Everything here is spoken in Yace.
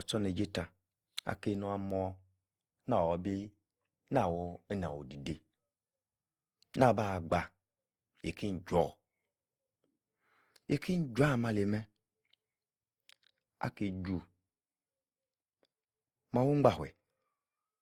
tah akie-nor ah-mor nor-bi nawor odidei naba-gbas. eiki-chwor. eikei-chwor ah-meh ali-meh. aki-ju. mah wu-ngbafueh.